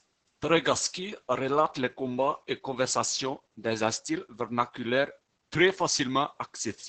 Tregaskis relate les combats et conversation dans un style vernaculaire très facilement accessible.